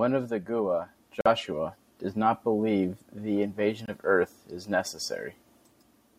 One of the Gua, Joshua, does not believe the invasion of Earth is necessary.